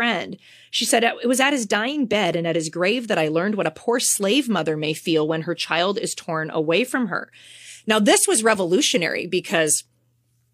friend, she said, It was at his dying bed and at his grave that I learned what a poor slave mother may feel when her child is torn away from her. Now, this was revolutionary because,